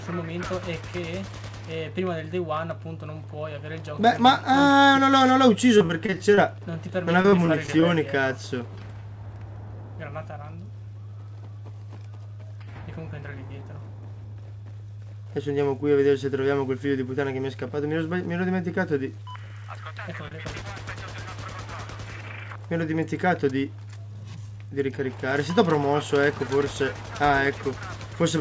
sul momento è che eh, prima del day one appunto non puoi avere il gioco. Beh, ma... Non... Ah, non l'ho ucciso perché c'era... Non ti permette Non avevo munizioni, cazzo. Granata random. E comunque entra lì dietro. Adesso andiamo qui a vedere se troviamo quel figlio di puttana che mi è scappato. Mi ero, mi ero dimenticato di... Ecco, ecco. Mi ero dimenticato di, di ricaricare. È stato promosso, ecco, forse. Ah, ecco. Forse